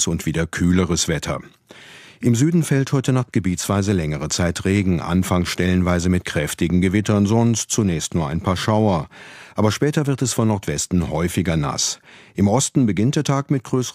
und wieder kühleres Wetter. Im Süden fällt heute Nacht gebietsweise längere Zeit Regen, anfangs stellenweise mit kräftigen Gewittern, sonst zunächst nur ein paar Schauer. Aber später wird es von Nordwesten häufiger nass. Im Osten beginnt der Tag mit größeren